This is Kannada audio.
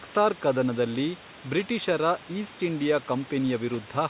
ಬಕ್ಸಾರ್ ಕದನದಲ್ಲಿ ಬ್ರಿಟಿಷರ ಈಸ್ಟ್ ಇಂಡಿಯಾ ಕಂಪನಿಯ ವಿರುದ್ಧ